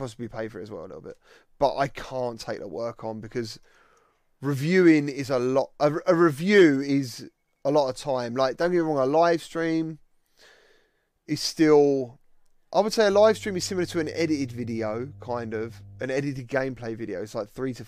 possibly pay for it as well a little bit. But I can't take the work on because reviewing is a lot. A, a review is a lot of time. Like, don't get me wrong, a live stream is still. I would say a live stream is similar to an edited video, kind of an edited gameplay video. It's like three to